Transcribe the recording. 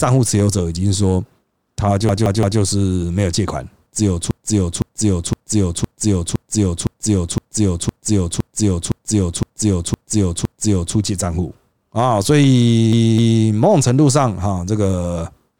账户持有者已经说他就是没有借款，只有出借账户啊，所以某种程度上哈，这个。